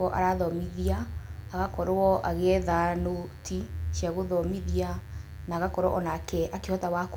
arathomithia agakorwo agietha noti cia guthomithia na agakorwo onake akihota wa